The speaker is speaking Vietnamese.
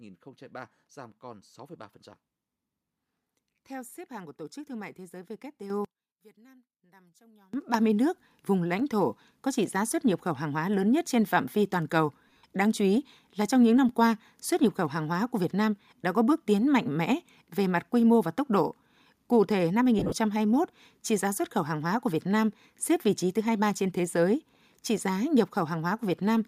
2023 giảm còn 6,3%. Theo xếp hạng của Tổ chức Thương mại Thế giới WTO, Việt Nam nằm trong nhóm 30 nước, vùng lãnh thổ có trị giá xuất nhập khẩu hàng hóa lớn nhất trên phạm vi toàn cầu. Đáng chú ý là trong những năm qua, xuất nhập khẩu hàng hóa của Việt Nam đã có bước tiến mạnh mẽ về mặt quy mô và tốc độ. Cụ thể, năm 2021, trị giá xuất khẩu hàng hóa của Việt Nam xếp vị trí thứ 23 trên thế giới, trị giá nhập khẩu hàng hóa của Việt Nam